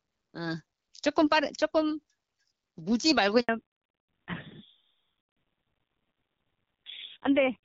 응. 조금 빠른, 조금 무지 말고 그냥 안 돼.